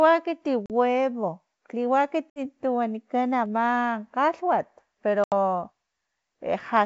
ekit huevo, kliwa ekit tu wanikan ama kgalwat, pero ja xa